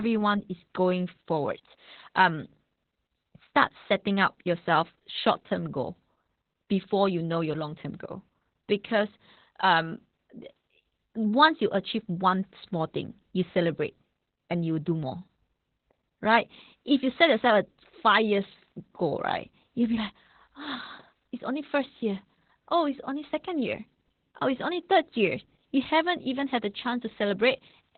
everyone is going forward. Um, start setting up yourself short-term goal before you know your long-term goal because um, once you achieve one small thing, you celebrate and you do more. Right? If you set yourself a five years goal, right, you'll be like, ah, oh, it's only first year. Oh, it's only second year. Oh, it's only third year. You haven't even had the chance to celebrate